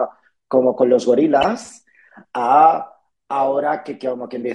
como con los gorilas a ahora que, que como quien